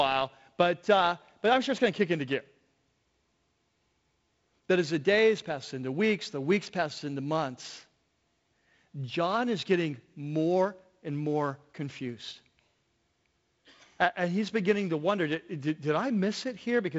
while, but, uh, but I'm sure it's going to kick into gear. That as the days pass into weeks, the weeks pass into months, John is getting more and more confused. And he's beginning to wonder, did, did, did, I miss it here? Because